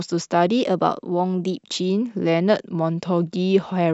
to study about Wong Lip Chin Leonard Montague Harrod